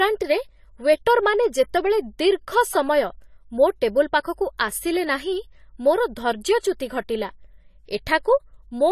ୱେଟରମାନେ ଯେତେବେଳେ ଦୀର୍ଘ ସମୟ ମୋ ଟେବୁଲ ପାଖକୁ ଆସିଲେ ନାହିଁ, ମୋର ଧୈର୍ଯ୍ୟଚ୍ୟୁତି ଘଟିଲା। ଏଠାକୁ